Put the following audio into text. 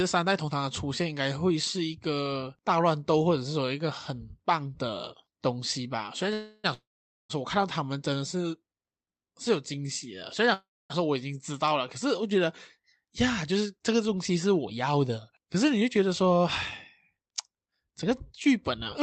三代同堂的出现应该会是一个大乱斗，或者是说一个很棒的东西吧。虽然讲说，我看到他们真的是是有惊喜的，虽然讲说我已经知道了，可是我觉得呀，就是这个东西是我要的。可是你就觉得说，唉，整个剧本呢？因